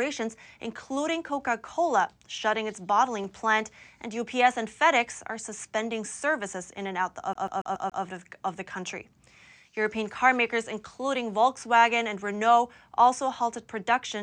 operations, including Coca Cola, shutting its bottling plant, and UPS and FedEx are suspending services in and out of the, of the country. European car makers, including Volkswagen and Renault, also halted production